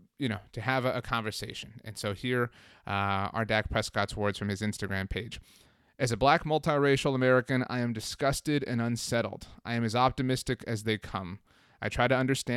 you know, to have a, a conversation. And so here uh, are Dak Prescott's words from his Instagram page. As a black multiracial American, I am disgusted and unsettled. I am as optimistic as they come. I try to understand